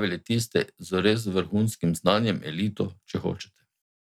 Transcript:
tiste z res vrhunskim znanjem, elito, če hočete.